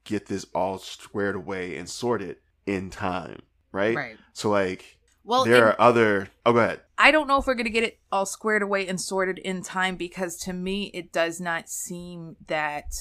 get this all squared away and sorted in time, right? Right. So like well, there are other. Oh, go ahead. I don't know if we're going to get it all squared away and sorted in time because to me, it does not seem that